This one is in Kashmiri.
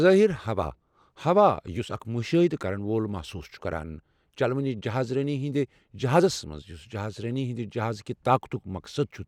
بظٲہِر ہوا، ہوا یُس اکھ مُشٲہِدٕ کَرن وول محسوٗس چھُ کران چلوٕنہِ جہاز رٲنی ہِنٛدِ جہازس منٛز یُس جہاز رٲنی ہٕنٛدِ جہازٕ کہ طاقتُک مقصد چھُ